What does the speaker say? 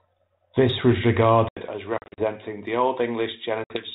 This was regarded as representing the Old English genitive